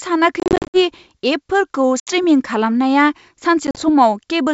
सानाखैमोन दि एपफोरखौ स्ट्रिमिं खालामनाया सानसे समाव केबोल